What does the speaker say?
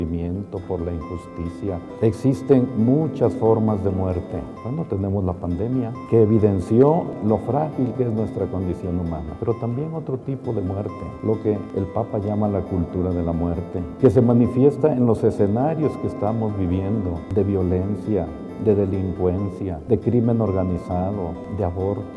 sufrimiento, por la injusticia. Existen muchas formas de muerte. Bueno, tenemos la pandemia que evidenció lo frágil que es nuestra condición humana, pero también otro tipo de muerte, lo que el Papa llama la cultura de la muerte, que se manifiesta en los escenarios que estamos viviendo de violencia de delincuencia, de crimen organizado, de aborto,